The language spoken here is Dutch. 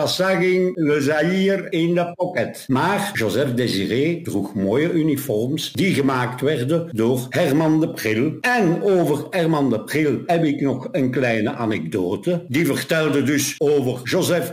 ging, we zijn hier in de pocket. Maar Joseph Desiré droeg mooie uniforms die gemaakt werden door Herman de Pril. En over Herman de Pril heb ik nog een kleine anekdote. Die vertelde dus over Joseph